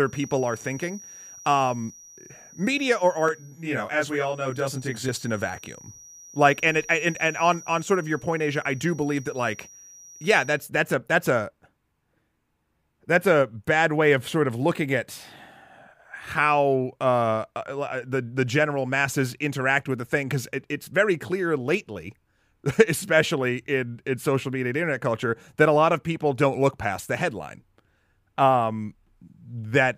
people are thinking. Um, media or art, you know, as we all know, doesn't exist in a vacuum. Like, and it and and on on sort of your point, Aja, I do believe that like, yeah, that's that's a that's a that's a bad way of sort of looking at how uh, uh the the general masses interact with the thing because it, it's very clear lately, especially in in social media and internet culture, that a lot of people don't look past the headline. Um, that